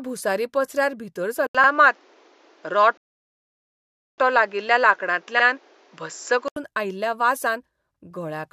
भुसारी पसऱ्यार भितर सरलां मात, रोंटो लागिल्ल्या लांकडांतल्यान भस्स करून आयिल्ल्या वासान गळ्याकडेन